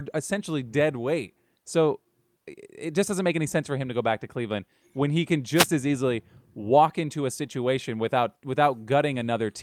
essentially dead weight. So it just doesn't make any sense for him to go back to Cleveland when he can just as easily walk into a situation without without gutting another